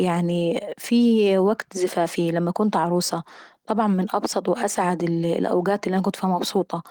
في وكت زفافي لما كنت عروسة، طبعا من أبسط وأسعد الأوكات اللي كنت فيها مبسوطة،